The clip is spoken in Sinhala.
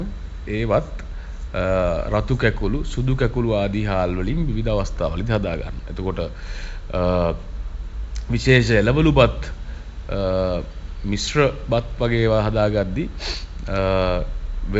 ඒවත් රතු කැකුළු සුදු කැකුළු ආදී හාල්වලින් විවිධ අවස්ථාවලදී හදා ගන්නවා. එතකොට විශේෂ එළවළු බත් මිශ්‍ර බත් වගේ ඒවා හදාගද්දී